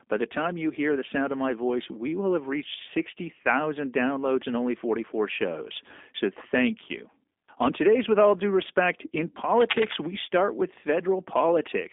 By the time you hear the sound of my voice, we will have reached 60,000 downloads in only 44 shows. So thank you. On today's With All Due Respect, in politics, we start with federal politics.